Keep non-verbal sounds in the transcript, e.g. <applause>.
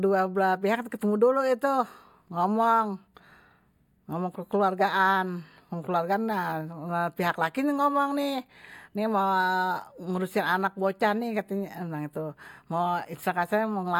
kedua belakang pihak ketemu dulu tu ngomong, ngomong kekeluargaan, kekeluargaan nah, pihak laki nih ngomong nih, ini mau ngurusin anak bocah nih, <hesitation> mau istilah kasarnye, mau